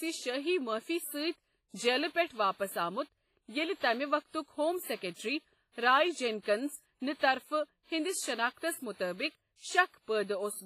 یہِ شٲہی معٲفی سۭتۍ جیلہٕ پٮ۪ٹھٕ واپس آمُت ییٚلہِ تَمہِ وقتُک ہوم سیکرٹری رائے جینکنز نہِ طرفہٕ ہِہنٛدِس شناختَس مُطٲبِق شک پٲدٕ اوس